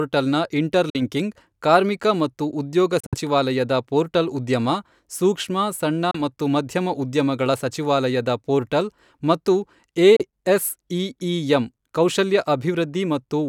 ಪೋರ್ಟಲ್ನ interlinking, ಕಾರ್ಮಿಕ ಮತ್ತು ಉದ್ಯೋಗ ಸಚಿವಾಲಯದ ಪೋರ್ಟಲ್ ಉದ್ಯಮ, ಸೂಕ್ಷ್ಮ, ಸಣ್ಣ ಮತ್ತು ಮಧ್ಯಮ ಉದ್ಯಮಗಳ ಸಚಿವಾಲಯದ ಪೋರ್ಟಲ್ ಮತ್ತು ಎಎಸ್ಈಈಎಮ್ ಕೌಶಲ್ಯ ಅಭಿವೃದ್ಧಿ ಮತ್ತು